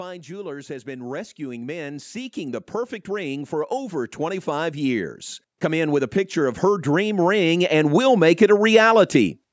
Fine Jewelers has been rescuing men seeking the perfect ring for over 25 years. Come in with a picture of her dream ring and we'll make it a reality.